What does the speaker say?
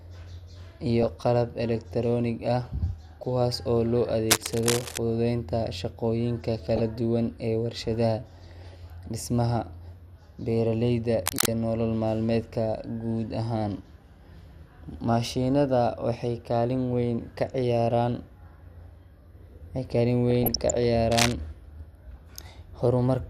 iyi caag, kuwaas oo loo adeegsado adeegyo kala duban, waxeey kalin weyn kaciyaan hor marka,